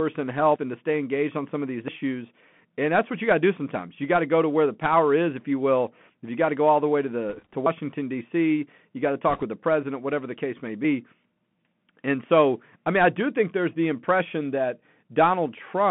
and help and to stay engaged on some of these issues. And that's what you got to do sometimes. You got to go to where the power is, if you will. If you got to go all the way to the to Washington D.C., you got to talk with the president, whatever the case may be. And so, I mean, I do think there's the impression that Donald Trump,